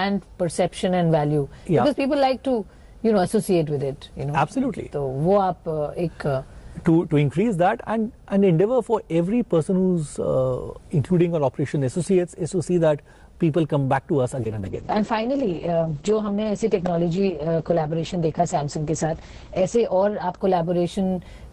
brand perception and value yeah. because people like to you know associate with it you know absolutely तो वो आप uh, एक uh, to, to increase that and an endeavor for every person who's uh, including our operation associates is to see that people come back to us again and again and finally uh, जो हमने ऐसी technology uh, collaboration देखा Samsung के साथ ऐसे और आप collaboration